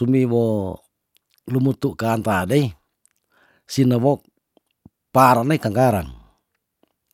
sumiwo lumutu kaan tadei sinewok paren ne ikang garang